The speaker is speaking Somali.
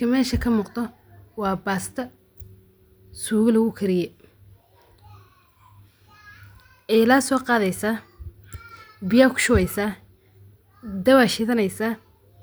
mesha kamuqdoh, wa basta suga lagu kariye ila soqatheysah biya kushubeysah, daab Aya shethaneysah